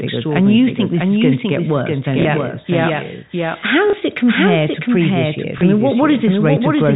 extraordinary figures. And you think this is going to get worse, don't yeah, you? Yeah. How does it compare to previous years? I mean, what, what is this rate of growth